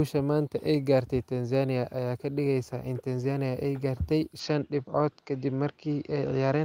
Guusha maanta ay gaartay Tanzania ayaa ka dhigeysa in Tanzania ay gaartay shan dhibcood ka dib markii ay ciyaareen afar